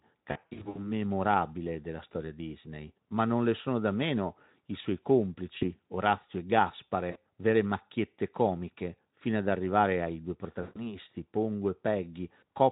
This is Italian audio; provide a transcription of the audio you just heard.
cattivo memorabile della storia Disney, ma non le sono da meno i suoi complici Orazio e Gaspare, vere macchiette comiche, fino ad arrivare ai due protagonisti, Pongo e Peggy,